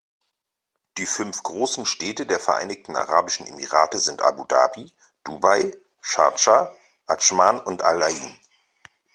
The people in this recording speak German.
Die fünf großen Städte der Vereinigten Arabischen Emirate sind Abu Dhabi, Dubai, Schardscha, Adschman und Al-Ain.